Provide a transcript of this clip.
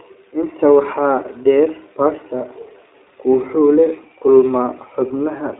axada, wuxuu la kulma xubnaha